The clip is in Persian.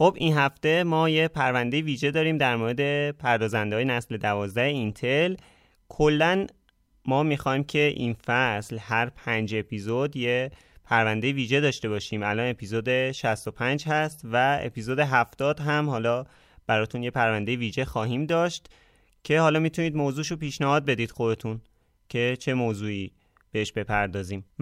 خب این هفته ما یه پرونده ویژه داریم در مورد پردازنده های نسل دوازده اینتل کلا ما میخوایم که این فصل هر پنج اپیزود یه پرونده ویژه داشته باشیم الان اپیزود 65 هست و اپیزود 70 هم حالا براتون یه پرونده ویژه خواهیم داشت که حالا میتونید موضوعشو پیشنهاد بدید خودتون که چه موضوعی بهش بپردازیم